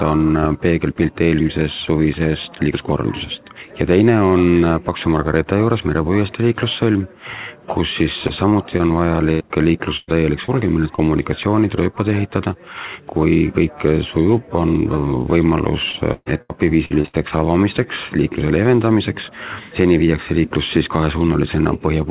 on peegelpilt eelmisest suvisest liikluskorraldusest. ja teine on Paksu Margareeta juures merepuiestee liiklussõlm, kus siis samuti on vajalik liikluse täielik sulgemine, et kommunikatsioonid, rööpad ehitada. kui kõik sujub, on võimalus etapiviisilisteks avamisteks, liikluse leevendamiseks. seni viiakse liiklus siis kahesuunalisena